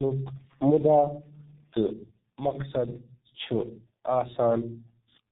مقصد چُھ